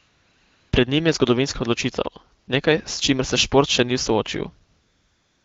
Pred njim je zgodovinska odločitev, nekaj, s čimer se šport še ni soočil.